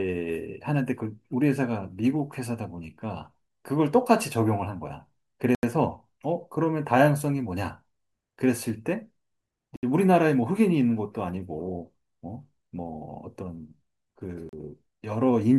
이제 하는데 그 우리 회사가 미국 회사다 보니까 그걸 똑같이 적용을 한 거야. 그래서 어 그러면 다양성이 뭐냐? 그랬을 이제 우리나라에 뭐 흑인이 있는 것도 아니고, 어? 뭐 어떤 그 여러